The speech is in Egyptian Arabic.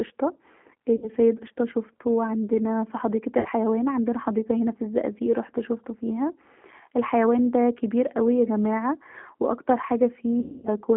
قشطة اا سيد قشطة شوفته عندنا في حديقه الحيوان عندنا حديقه هنا في الزقازيق روحت شوفته فيها الحيوان ده كبير اوي يا جماعه واكتر حاجه فيه